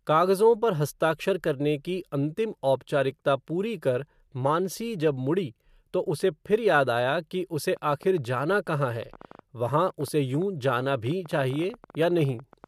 कागज़ों पर हस्ताक्षर करने की अंतिम औपचारिकता पूरी कर, मानसी जब मुडी, तो उसे फिर याद आया, कि उसे आखिर जाना कहाँ है, वहाँ उसे यूँ जाना भी चाहिए या नहीं